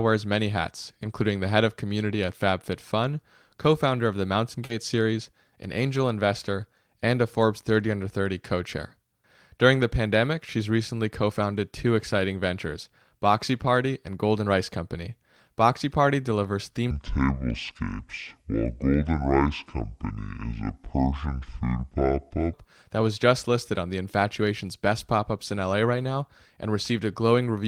wears many hats, including the head of community at FabFitFun, co founder of the Mountain Gate series, an angel investor, and a Forbes 30 Under 30 co chair. During the pandemic, she's recently co founded two exciting ventures Boxy Party, and Golden Rice Company. Boxy Party delivers themed tablescapes, while Golden Rice Company is a Persian food pop up that was just listed on the Infatuation's best pop ups in LA right now and received a glowing review